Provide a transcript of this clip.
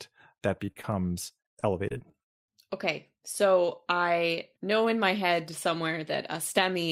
that becomes elevated. Okay, so I know in my head somewhere that a STEMI